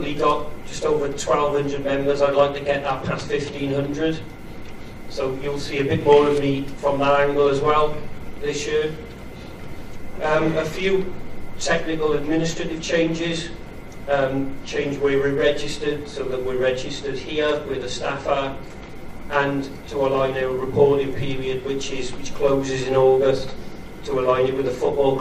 got just over 1,200 members. I'd like to get that past 1,500. So you'll see a bit more of me from that angle as well this year. Um, a few technical administrative changes. Um, change where we're registered so that we're registered here, where the staff are, and to align our reporting period, which is which closes in August, to align it with the football